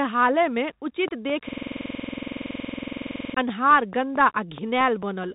सङ्ग्रहालय मे उचित देखरेखक अन्हार ,गन्दा आ घिनायल बनल